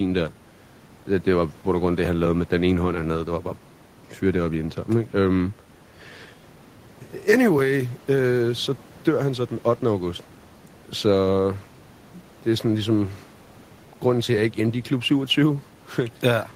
der, det, det var på grund af det, han lavede med den ene hånd, han havde. Det var bare fyre det op i en tom, ikke? Øhm, anyway, øh, så dør han så den 8. august. Så det er sådan ligesom grunden til, at jeg ikke endte i klub 27. ja.